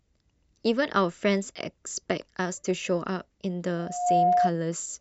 even our friends expect us to show up in the same colours